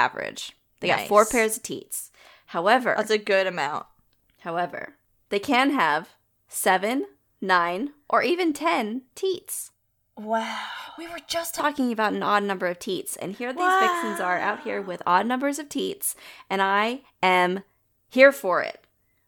average. They nice. got four pairs of teats. However, that's a good amount. However, they can have seven, nine, or even ten teats. Wow. We were just talking about an odd number of teats, and here these wow. vixens are out here with odd numbers of teats, and I am here for it.